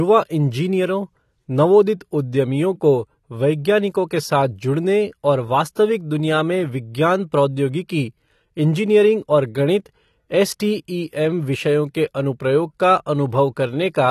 युवा इंजीनियरों, नवोदित उद्यमियों को वैज्ञानिकों के साथ जुड़ने और वास्तविक दुनिया में विज्ञान प्रौद्योगिकी, इन्जीनियरिंग और गणित, एसटीईएम विषयों के अनुप्रयोग का अनुभव करने का